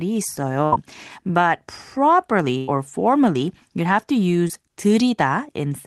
있어요. But properly or formally, you'd have to use "드리다" instead